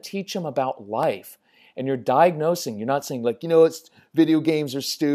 teach them about life and you're diagnosing. You're not saying, like, you know, it's video games are stupid,